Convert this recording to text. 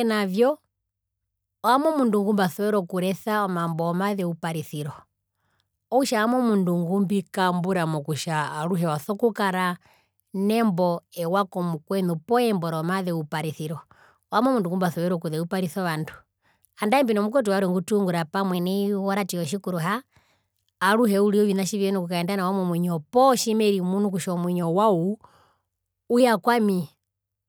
navyo owami omundu ngumbasuvera okulesa omambo womazeuparisiro, okutja owami omundu ngumbikambura mokutja aruhe uso kukara nembo ewa komukwenu poo embo romazeuparisiro owami omundu ngumbasuvera okuzeuparisa ovandu andae mbino mukwetu warwe nai ngutungura pamwe woradio yotjikuruha aruhe uriri ovina tjivihina kukaenda nawa momwinyo poo tjimerimunu kutja omwinyo wau uya kwami